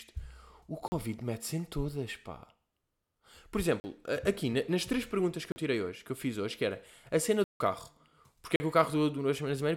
O Covid mete-se em todas, pá. Por exemplo, aqui, nas três perguntas que tirei hoje, que eu fiz hoje, que era a cena carro. Porque que o carro durou duas semanas e meia?